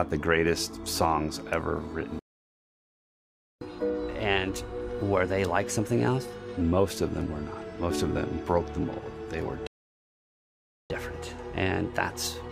the greatest songs ever written. And were they like something else? Most of them were not. Most of them broke the mold. They were different. And that's